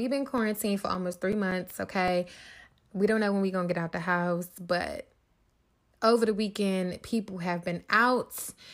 we've been quarantined for almost three months. Okay, we don't know when we're gonna get out the house, but over the weekend, people have been out,